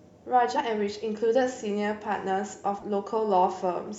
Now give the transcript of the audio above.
rajah and which included senior partners of local law firms